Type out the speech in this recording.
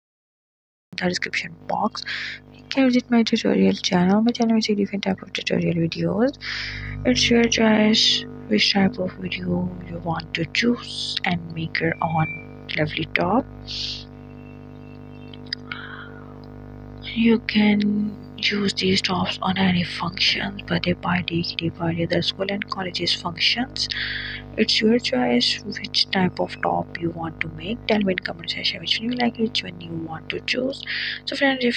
the description box you can visit my tutorial channel my channel is a different type of tutorial videos it's your choice which type of video you want to choose and make your own lovely top you can use these tops on any functions but they by degree by the school and colleges functions it's your choice which type of top you want to make tell me in comment section which one you like which one you want to choose so friends if